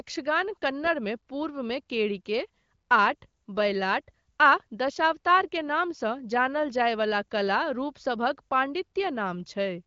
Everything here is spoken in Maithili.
यक्षगान कन्नड़मे पूर्वमे केढिके, आट, बयलाट, आ दशावतार के नामसँ जानल जाय वला कला रूपसभक पाण्डित्य नाम छै।